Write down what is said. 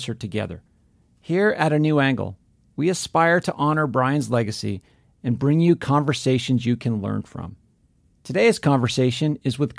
together. Here at A New Angle, we aspire to honor Brian's legacy and bring you conversations you can learn from. Today's conversation is with